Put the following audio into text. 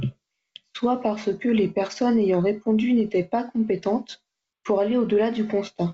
Soit parce que les personnes ayant répondu n’étaient pas compétentes pour aller au-delà du constat.